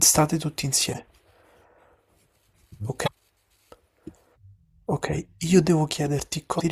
state tutti insieme, ok? Ok, io devo chiederti cosa ti